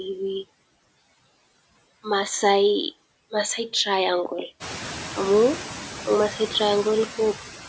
piik Maasai Triangle amun